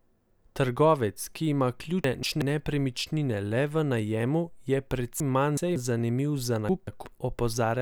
Trgovec, ki ima ključne nepremičnine le v najemu, je precej manj zanimiv za nakup, opozarjajo